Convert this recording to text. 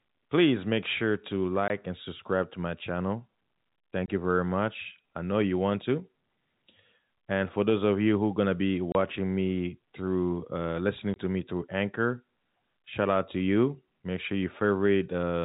please make sure to like and subscribe to my channel. Thank you very much. I know you want to. And for those of you who are going to be watching me through, uh, listening to me through Anchor, shout out to you. Make sure you favorite uh,